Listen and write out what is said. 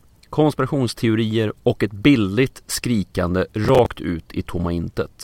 Konspirationsteorier och ett bildligt skrikande rakt ut i tomma intet.